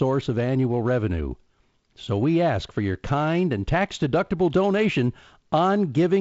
source of annual revenue. So we ask for your kind and tax deductible donation on Giving